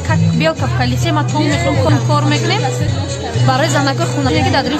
хелбелкавкалисе ма тон мехӯм кор мекунем кор мекунем барои занакои хунашина ки дадри